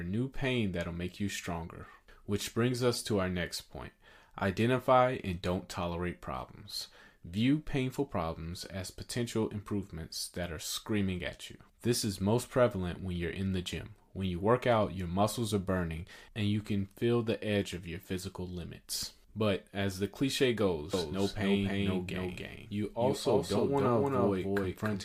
new pain that'll make you stronger. Which brings us to our next point identify and don't tolerate problems. View painful problems as potential improvements that are screaming at you. This is most prevalent when you're in the gym. When you work out, your muscles are burning and you can feel the edge of your physical limits. But as the cliche goes, no pain, no gain you also don't want to avoid confronting